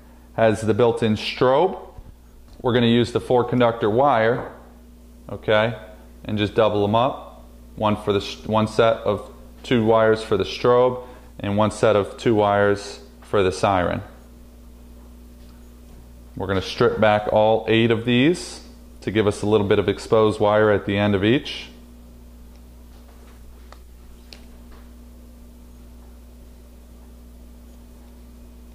has the built-in strobe, we're going to use the four conductor wire, okay, and just double them up. One for the one set of two wires for the strobe and one set of two wires for the siren. We're going to strip back all eight of these to give us a little bit of exposed wire at the end of each.